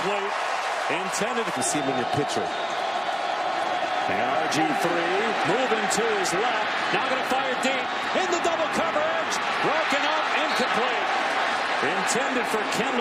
Intended. You see him in your picture. And RG3 moving to his left. Now going to fire deep in the double coverage. Broken up, incomplete. Intended for Kendall